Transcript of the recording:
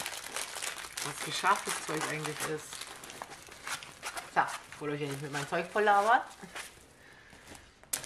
was geschafft das Zeug eigentlich ist. So, ich wollte euch ja nicht mit meinem Zeug voll labern.